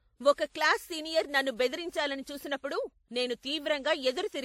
ఒక class senior నన్ను బెదిరించాలని చూసినప్పుడు నేను తీవ్రంగా ఎదురుతిరిగాను.